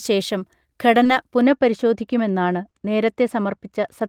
ഘടന പുനഃപരിശോധിക്കുമെന്നാണ് നേരത്തെ സമർപ്പിച്ച